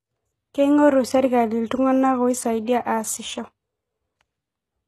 Keing'oru sirkali iltung'anak oisaidia aasisho